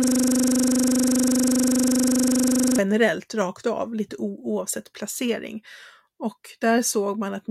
generellt, rakt av, lite oavsett placering. Och där såg man att